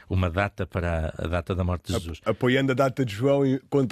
uma data para a data da morte de Jesus. Apoiando a data de João contra